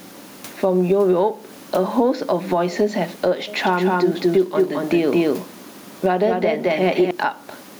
from Europe A host of voices have urged Trump to build on the deal rather than tear IT up